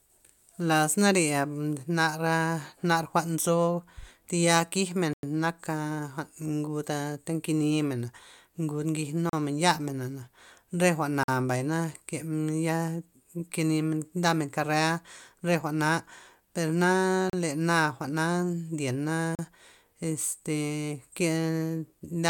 Las nare' nn- nara nar jwa'n nzo tyal kigmen naka jwa'n nguda ta nkenimena ngud ngij numen ya mena'na re jwa'na mbay na kemen ya, nke nimen ndamen kare'a re jwa'na, per na le na jwa'na ndyena este ke na